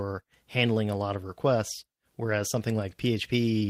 handling a lot of requests, whereas something like PHP,